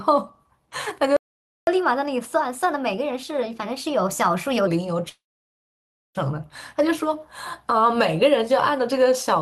后，他就立马在那里算，算的每个人是反正是有小数、有零、有整的。他就说，啊、每个人就按照这个小